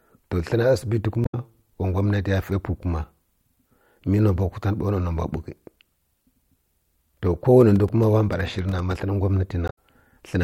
to hə na asibi tə kuma wa ngwaminatya fə pilə kuma mi numba gutam bow na numbu bukə to ko wanə ndw kuna ira bara shi rə ma hə na ngwamnufə na həna